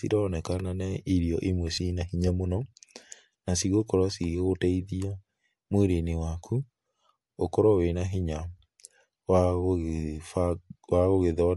nĩcironekana nĩ irio imwe ciĩna hinya mũno, na cigũkorwo cigĩgũteithia mwĩrĩ-inĩ waku, ũkorwo wĩna hinya wa gũgĩbanga, wa gũgĩthondekwo